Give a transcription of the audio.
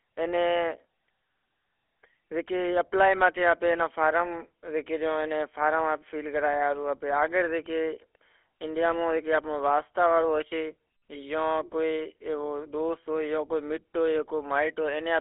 زکے اپلائے ماتھے فارم لکھے ڈیاں اگر انڈیا میں آنپہنڑو واسطے وارو ہوسے یاں کوئی ایوو دوست ہوئے مٹ ہوئے یا مائٹ